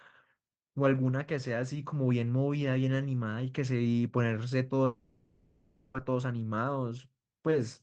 o alguna que sea así como bien movida, bien animada y que se y ponerse todo todos animados, pues